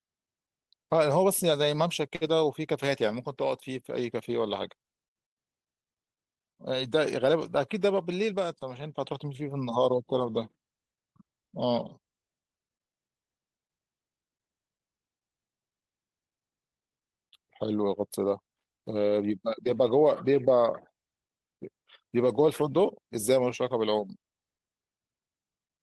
آه، هو بس يعني زي ممشى كده وفي كافيهات يعني ممكن تقعد فيه في اي كافيه ولا حاجة آه، ده غالبا ده اكيد ده بقى بالليل بقى انت مش هينفع تروح تمشي فيه في النهار والكلام ده اه حلو الغطس ده آه، بيبقى بيبقى جوه بيبقى يبقى جوه الفندق ازاي ملوش علاقه بالعوم